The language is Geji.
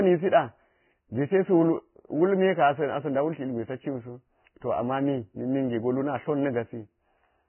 nisida besai sawul wulmeka asa asada wulti ilgwe saciuso, to amma me, nikninge go luna tlona ga̱si,